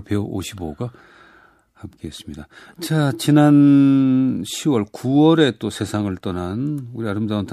오르페오 55가 함께했습니다. 자 지난 10월 9월에 또 세상을 떠난 우리 아름다운